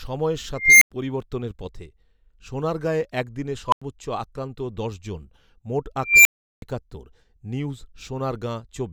সময়ের সাথে, পরিবর্তনের পথে। সোনারগাঁয়ে একদিনে সর্বোচ্চ আক্রান্ত দশ জন মোট একাত্তর। নিউজ সোনারগাঁ